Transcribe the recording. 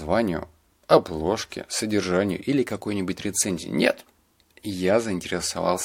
названию, обложке, содержанию или какой-нибудь рецензии. Нет, я заинтересовался